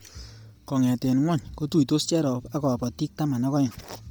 Kongete ngony kotuitos cherop ak kabatik taman ak aeng